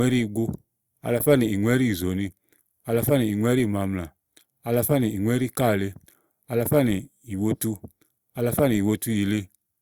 ìŋúɛ́ɖìugo, alafá nì ìŋúɛ́ɖìùzòni, alafá nì ìŋúɛ́ɖiùmaamlà, alafá nì ìŋúɛ́ɖìúkàli, alafá nì ìwotu, alafá nì ìwotuìli,